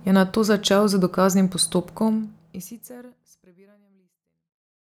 je nato začel z dokaznim postopkom, in sicer s prebiranjem listin.